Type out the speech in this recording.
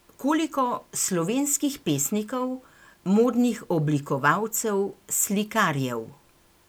Koliko slovenskih pesnikov, modnih oblikovalcev, slikarjev?